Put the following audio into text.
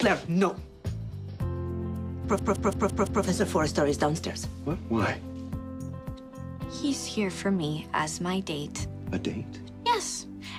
Blair, no. Professor Forrester is downstairs. What? Why? He's here for me as my date. A date? Yes.